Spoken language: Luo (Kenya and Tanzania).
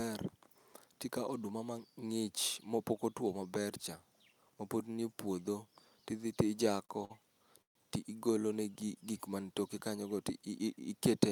to ikawo oduma mang'ich mapok otuo maber cha, ma pod nie puodho, to idhi to ijako to igolone gik man toke kanyogo to ikete